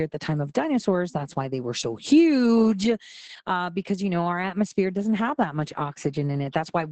at the time of dinosaurs. That's why they were so huge, uh, because, you know, our atmosphere doesn't have that much oxygen in it. That's why